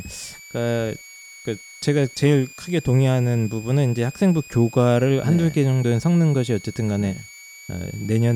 그러니까 그 제가 제일 크게 동의하는 부분은 이제 학생부 교과를 네. 한두 개 정도는 섞는 것이 어쨌든간에 네. 어, 내년에